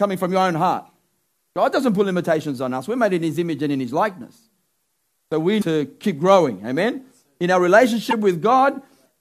coming from your own heart. God doesn't put limitations on us. We're made in His image and in His likeness. So we to keep growing. Amen. In our relationship with God,